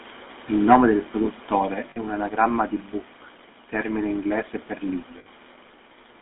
Il nome del produttore un anagramma di "book", termine inglese per libro.